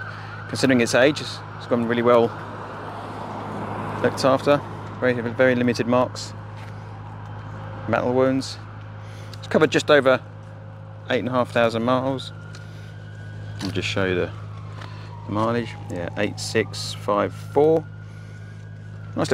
considering its age, it's, it's gone really well looked after. Very, very limited marks, metal wounds. It's covered just over 8,500 miles. I'll just show you the, the mileage. Yeah, 8654. Nice